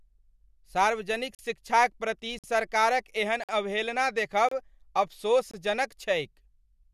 सार्वजनिक शिक्षाक प्रति सरकारक एहन अवहेलना देखब अफसोसजनक छैक ।